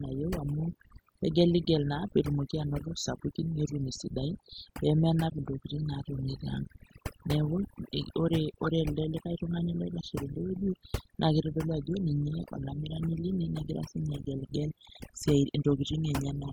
nayieu amu kegeligel naa peetumoki anoto isapikin netum isidain peemenap intokiting' naatong'ueita neeku ore elde likae tung'ani oitashe tende weji naa keitodolu ajo ninye olamirani teine negira sinye ageligel ebtokiting' enyenak